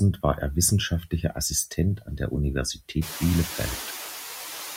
war er wissenschaftlicher Assistent an der Universität Bielefeld.